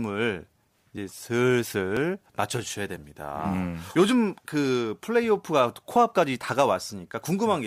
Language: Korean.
이제 슬슬 맞춰주셔야 됩니다. 음. 요즘 그 플레이오프가 코앞까지 다가왔으니까 궁금한 게